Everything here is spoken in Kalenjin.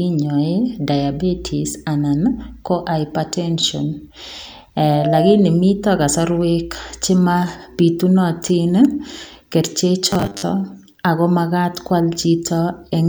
chekinyaen diabetes anan ii ko hypertension lakini mitaa kasarweek chemaa bitunatiin ii kercheek chotoon ako magaat koyaak chichitoon en